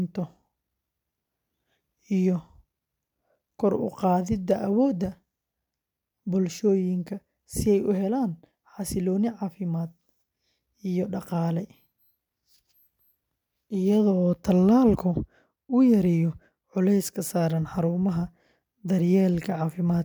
dhinto iyo kor u qaadidda awoodda bulshooyinka si ay u helaan xasillooni caafimaad iyo dhaqaale, iyadoo tallaalku uu yareeyo culayska saaran xarumaha daryeelka caafimaadka,